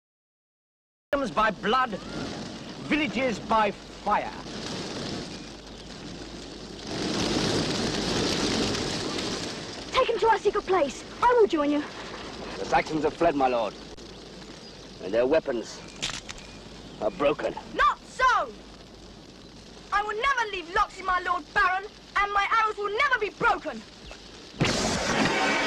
want. Kingdoms by blood, villages by fire. Take him to our secret place. I will join you. The Saxons have fled, my lord. And their weapons are broken. Not so! I will never leave Loxley, my lord Baron, and my arrows will never be broken!